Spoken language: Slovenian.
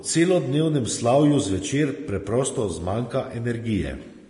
celodnevnem slavju zvečer preprosto zmanjka energije.